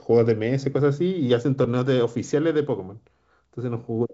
juegos de mesa y cosas así, y hacen torneos de, oficiales de Pokémon. Entonces nos